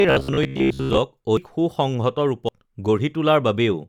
ৰাজনৈতিক যুঁজক অধিক সুসংহত ৰূপত গঢ়ি তোলাৰ বাবেও